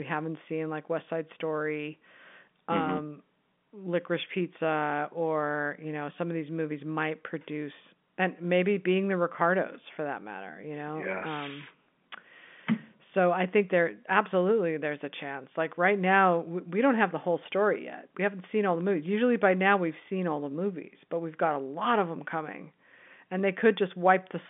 haven't seen, like West Side Story, mm-hmm. um, mm-hmm. Licorice Pizza, or you know, some of these movies might produce, and maybe being the Ricardos for that matter. You know. Yes. Um, so I think there absolutely there's a chance. Like right now, we don't have the whole story yet. We haven't seen all the movies. Usually by now we've seen all the movies, but we've got a lot of them coming, and they could just wipe the